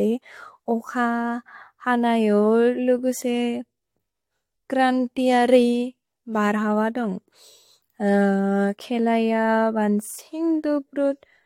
Woakes हनयोर् लुगुसे क्रन्तिअरि बर्हवदोन्ग्। केलैअ बन्सिन् दुप्रुद्